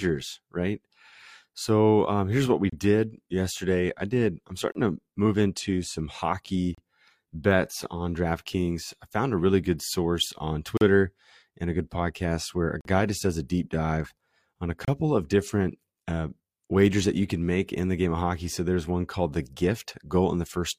wagers, right? So um, here's what we did yesterday. I did. I'm starting to move into some hockey bets on DraftKings. I found a really good source on Twitter and a good podcast where a guy just does a deep dive on a couple of different uh, wagers that you can make in the game of hockey. So there's one called the gift goal in the first